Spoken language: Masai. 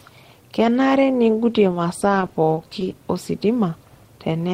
Kenare ningutie masaa pookin ositima